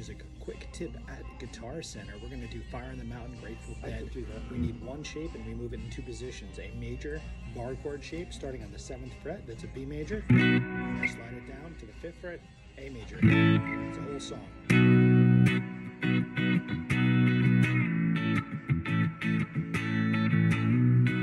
Music. Quick tip at Guitar Center, we're going to do Fire in the Mountain, Grateful Dead. We need one shape and we move it in two positions. A major bar chord shape starting on the 7th fret, that's a B major. I slide it down to the 5th fret, A major. It's a whole song.